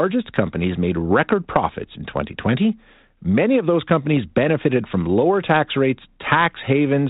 largest companies made record profits in 2020. Many of those companies benefited from lower tax rates, tax havens,